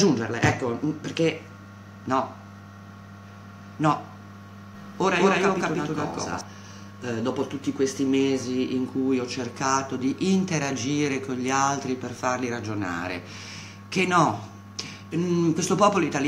aggiungerle ecco perché no no ora io ho capito una cosa eh, dopo tutti questi mesi in cui ho cercato di interagire con gli altri per farli ragionare, che no, mm, questo popolo